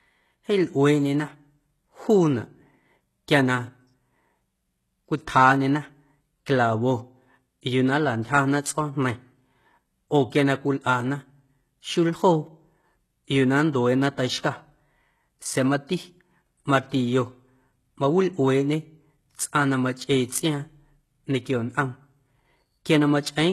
jeeⁿ lꞌueeꞌndye juunaꞌ quia na cwitjaaꞌndyena calawo yuu na nlantyjana tsꞌuaajneiⁿ oo quia na cwilꞌana xuljoo yuu na nndueeꞌna teiꞌxcaa sa̱a̱ mati martillo mawilꞌueeꞌñe tsꞌaⁿ na machꞌee tsꞌiaaⁿ ñequio nꞌoom quia na machꞌee cwii